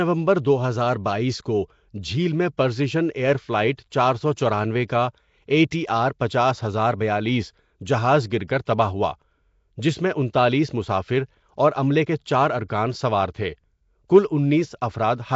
نومبر دو ہزار باٮٔیس کو جھیل میں پرسیژن ایئر فلائٹ چار سو چورانوے کا اے ٹی آر پچاس ہزار بیالیس جہاز گر کر تباہ ہوا جس میں انتالیس مسافر اور عملے کے چار ارکان سوار تھے کل انیس افراد